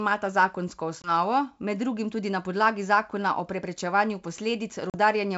imata zakonsko osnovo, med drugim tudi na podlagi zakona o preprečevanju posledic rudarjenja